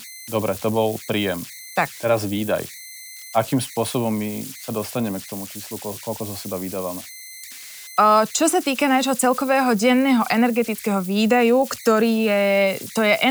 Dobre, to bol príjem. Tak. Teraz výdaj. Akým spôsobom my sa dostaneme k tomu číslu, koľko zo seba vydávame? Čo sa týka nášho celkového denného energetického výdaju, ktorý je, to je